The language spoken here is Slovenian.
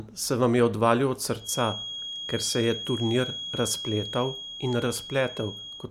se vam je odvalil od srca, ker se je turnir razpletal in razpletel,